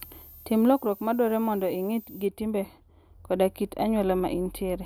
Tim lokruok madwarore mondo ing'i gi timbe koda kit anyuola ma intiere.